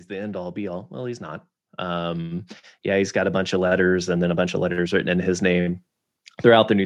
the end all be all well he's not um yeah he's got a bunch of letters and then a bunch of letters written in his name throughout the new